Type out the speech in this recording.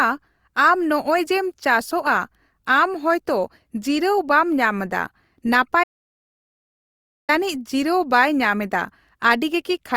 ᱟᱢ ᱱᱚᱜᱼᱚᱭ ᱡᱮᱢ ᱪᱟᱥᱚᱜᱼᱟ ᱟᱢ ᱦᱚᱭᱛᱚ ᱡᱤᱨᱟᱹᱣ ᱵᱟᱢ ᱧᱟᱢᱫᱟ ᱱᱟᱯᱟᱭ ᱡᱟᱱᱤᱪ ᱡᱤᱨᱟᱹᱣ ᱵᱟᱭ ᱧᱟᱢᱫᱟ ᱟᱹᱰᱤᱜᱮ ᱠᱤ